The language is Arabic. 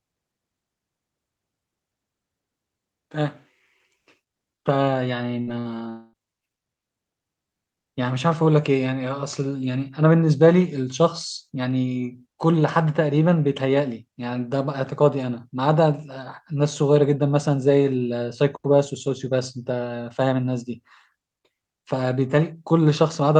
ف ف- يعني ما يعني مش عارف اقول لك ايه يعني اصل يعني انا بالنسبه لي الشخص يعني كل حد تقريبا بيتهيألي يعني ده بقى اعتقادي انا ما عدا الناس صغيره جدا مثلا زي السايكوباس والسوسيوباس انت فاهم الناس دي فبالتالي كل شخص ما عدا